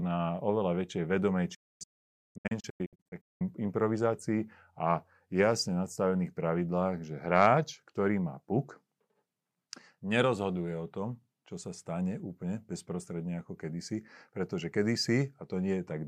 na oveľa väčšej vedomej činnosti, menšej takej improvizácii a jasne nadstavených pravidlách, že hráč, ktorý má puk, nerozhoduje o tom, čo sa stane úplne bezprostredne ako kedysi, pretože kedysi, a to nie je tak